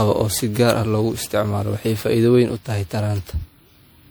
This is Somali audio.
qaba oo si gaar ah loogu isticmaalo waxay faa'iido weyn u tahay taranta.